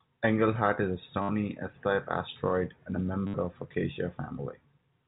"Engelhardt" is a stony S-type asteroid and a member of the Phocaea family.